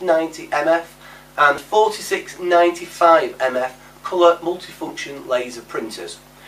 4690MF and 4695MF colour multifunction laser printers.